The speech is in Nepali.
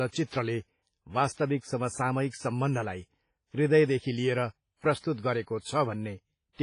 चलचित्रले वास्तविक समसामयिक सम्बन्धलाई हृदयदेखि लिएर प्रस्तुत गरेको छ भन्ने